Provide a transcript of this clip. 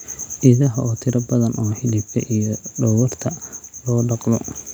Idaha oo tiro badan oo hilibka iyo dhogorta loo dhaqdo.